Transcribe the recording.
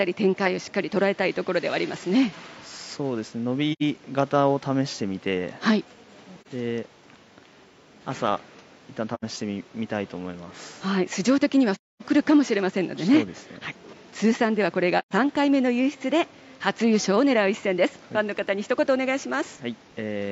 り展開をしっかり捉えたいところではありますねそうですね伸び型を試してみて、はい、で朝一旦試してみみたいと思います、はい、素性的には来るかもしれませんのでね。そうですねはい通算ではこれが3回目の輸出で初優勝を狙う一戦です、はい、ファンの方に一言お願いします、はいえ